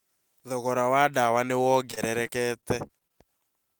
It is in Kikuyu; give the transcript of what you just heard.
Thogora wa ndawa nĩ wongererekete